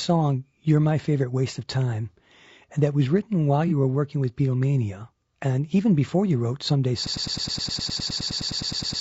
song you're My Favorite Waste of Time, and that was written while you were working with Beatlemania, and even before you wrote Someday Some